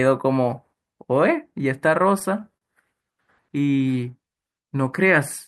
quedo como, oye, y está Rosa. Y no creas.